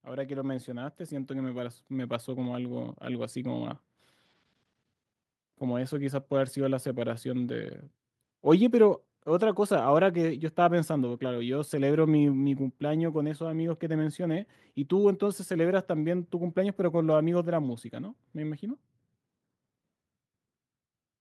ahora que lo mencionaste, siento que me, pas- me pasó como algo, algo así como más, como eso quizás puede haber sido la separación de Oye, pero otra cosa, ahora que yo estaba pensando, claro, yo celebro mi, mi cumpleaños con esos amigos que te mencioné, y tú entonces celebras también tu cumpleaños, pero con los amigos de la música, ¿no? Me imagino.